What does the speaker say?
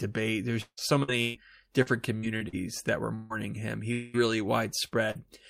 debate there's so many different communities that were mourning him he really widespread